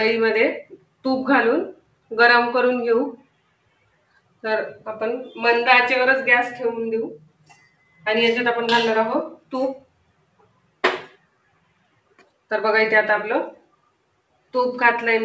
कढईमध्ये तूप घालून गरम करून घेऊ तर आपण मंद आचेवरच गॅस ठेवून देऊ आणि याच्यात आपण घालणार आहोत तूप तर बघा इथे आता आपलं तूप घातलं आहे